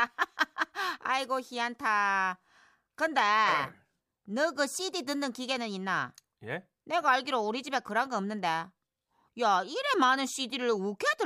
아이고 희한타. 근데 음. 너그 CD 듣는 기계는 있나? 예? 내가 알기로 우리 집에 그런 거 없는데. 야 이래 많은 CD를 우게